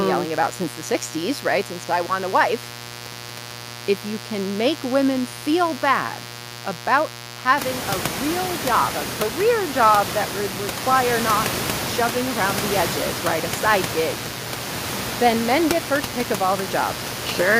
mm. yelling about since the 60s, right? Since I want a wife. If you can make women feel bad about having a real job, a career job that would require not shoving around the edges, right? A side gig, then men get first pick of all the jobs. Sure.